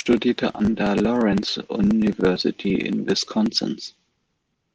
studierte an der Lawrence University in Wisconsin.